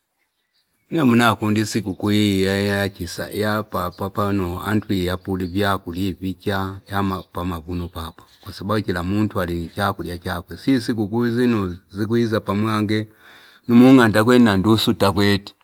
Nemwi nakunda sikukuu iya chisa papa pano ayantu iyapula vyakula ama pamavuno papa kwa sababu chila muntu alini chakulya chakwe sio sikukuu zino zikwiza pamwi nandi usu utakweti